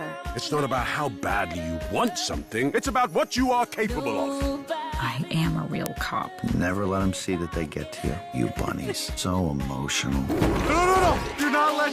It's not about how badly you want something, it's about what you are capable of. I am a real cop. Never let them see that they get to you. You bunnies. so emotional. No, no, no! Do not let